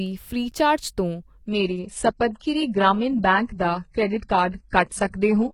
Freecharge ਤੋਂ ਮੇਰੇ Saptagiri Grameen bank ਦਾ ਕਰੈਡਿਟ ਕਾਰਡ ਕੱਟ ਸਕਦੇ ਹੋ